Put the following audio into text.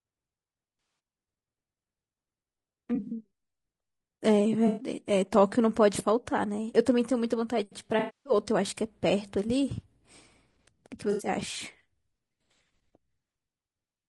Uhum. É, verdade. É, Tóquio não pode faltar, né? Eu também tenho muita vontade de ir pra Kyoto. Eu acho que é perto ali. O que você acha?